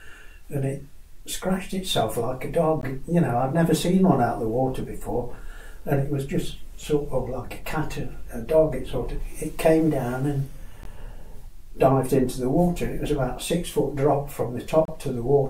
and it scratched itself like a dog. You know, I'd never seen one out of the water before, and it was just sort of like a cat, a, a dog. It sort of it came down and dived into the water. It was about six foot drop from the top to the water,